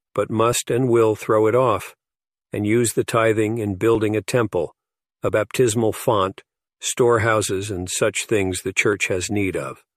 but must and will throw it off, and use the tithing in building a temple, a baptismal font, storehouses, and such things the church has need of.